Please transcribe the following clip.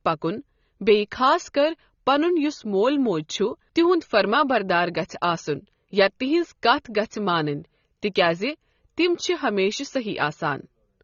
پَکُن بیٚیہِ خاص کر پَنُن یُس مول موج چھُ تِہُنٛد فرمانبردار گژھِہ آسن یا تِہٕنٛز کَتھ گژھِہ مانٕنۍ تِکیازِ تِم چھِ ہمیشہ صحیح آسان۔